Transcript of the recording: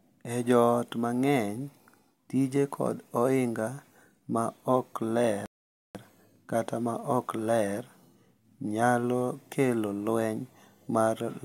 E joot mang’eny, tije kod ohinga ma ok ler kata ma ok ler nyalo kelo lweny mar